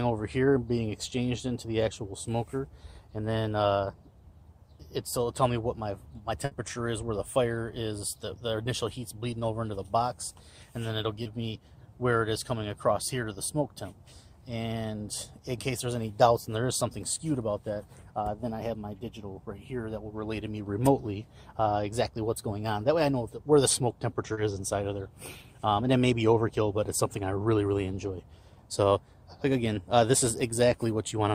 over here and being exchanged into the actual smoker, and then uh, it's it'll tell me what my my temperature is, where the fire is, the, the initial heat's bleeding over into the box, and then it'll give me where it is coming across here to the smoke temp and in case there's any doubts and there is something skewed about that, uh, then I have my digital right here that will relay to me remotely uh, exactly what's going on. That way I know the, where the smoke temperature is inside of there. Um, and it may be overkill, but it's something I really, really enjoy. So again, uh, this is exactly what you want